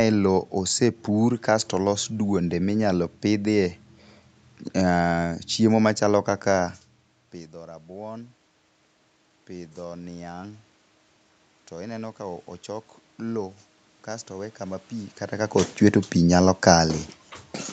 lo osepur kasto olos duonde minyalo pidhie chiemo machalo kaka pidho rabuon, pidho niang' to ineno ka ochok lo kasto owe kama pi kata ka koth chwe to pi nyalo kale.